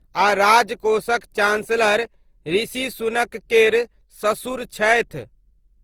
आ राजकोषक चान्सलर ऋषि सुनक केर ससुर छथि।